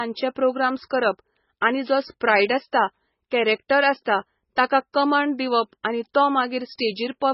ल्हानशे programmes करप आनी जो स्प्रायड आसता कॅरेक्टर आसता ताका कंमाड दिवप आनी तो मागीर स्टेजीर